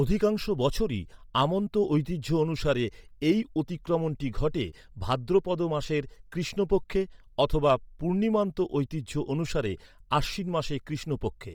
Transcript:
অধিকাংশ বছরই আমন্ত ঐতিহ্য অনুসারে, এই অতিক্রমণটি ঘটে, ভাদ্রপদ মাসের কৃষ্ণ পক্ষে অথবা পূর্ণিমান্ত ঐতিহ্য অনুসারে আশ্বিন মাসে কৃষ্ণ পক্ষে।